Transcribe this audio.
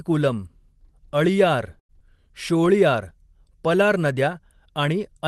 परम्बिकुलम, अळीयार, शोळीयार, पलार नद्या आणि